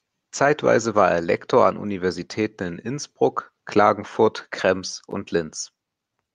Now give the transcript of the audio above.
Zeitweise war er Lektor an Universitäten in Innsbruck, Klagenfurt, Krems und Linz.